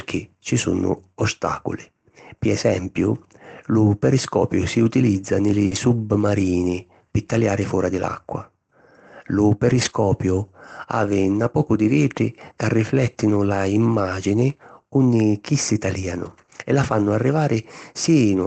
pirchì ci sunnu ostàculi. Pi esempiu, lu periscopiu si utilizza nni li submarini pi taliari fora di l’acqua. Lu periscopiu havi na pocu di vitri ca riflèttinu la imàgini unni chissi talìanu e la fannu arrivari sinu